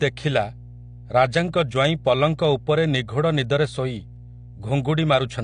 ଦେଖିଲା, ରାଜାଙ୍କ ଜ୍ୱାଇଁ ପଲଙ୍କ ଉପରେ ନିଘୋଡ଼ ନିଦରେ ଶୋଇ, ଘୁଙ୍ଗୁଡ଼ି ମାରୁଛନ୍ତି